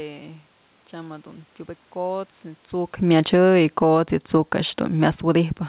estetyam jedun tyubëk kot's yë t'suk myachë y kot's yë t'suk a'ax dun myas wëdyjpë.